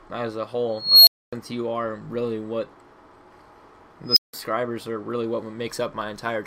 as a whole, since you are really what the subscribers are really what makes up my entire